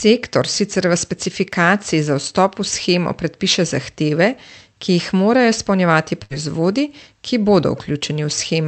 Sektor sicer v specifikaciji za vstop v shemo predpiše zahteve, ki jih morajo izpolnjevati proizvodi, ki bodo vključeni v shemo.